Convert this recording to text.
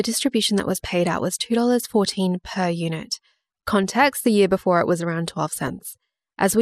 distribution that was paid out was $2.14 per unit. Context the year before it was around 12 cents. As we